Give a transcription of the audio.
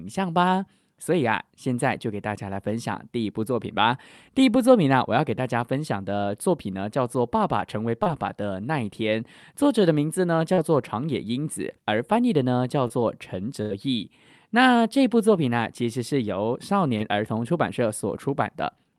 象吧。所以啊，现在就给大家来分享第一部作品吧。第一部作品呢，我要给大家分享的作品呢，叫做《爸爸成为爸爸的那一天》，作者的名字呢叫做长野英子，而翻译的呢叫做陈哲义。那这部作品呢，其实是由少年儿童出版社所出版的。